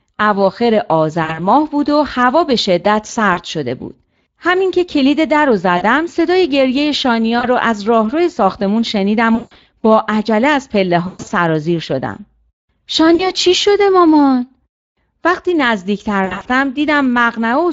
اواخر آذر ماه بود و هوا به شدت سرد شده بود. همین که کلید در رو زدم صدای گریه شانیا رو از راهروی ساختمون شنیدم و با عجله از پله ها سرازیر شدم. شانیا چی شده مامان؟ وقتی نزدیکتر رفتم دیدم مغنه و